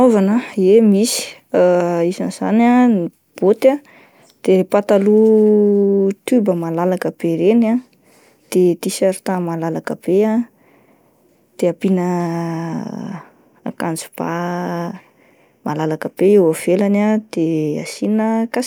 anaovana ,ye misy isan'izany ah ny bôty ah de pataloha tioba malalaka be ireny ah, de tiserta malalaka be ah, de ampiana akanjo ba malalaka be eo ivelany ah de asiana